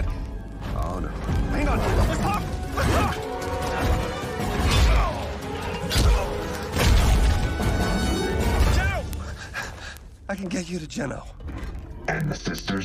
Oh, no. Hang on! Let's talk! Let's talk! I can get you to Geno. And the sisters?